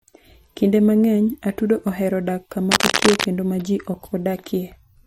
Kinde mang'eny, atudo ohero dak kama okuwe kendo ma ji ok odakie.